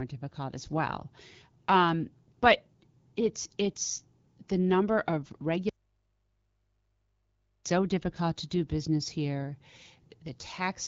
difficult as well. Um, but it's it's the number of regulations so difficult to do business here, the taxes